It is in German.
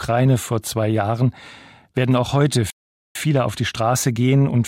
Ukraine vor zwei Jahren werden auch heute viele auf die Straße gehen und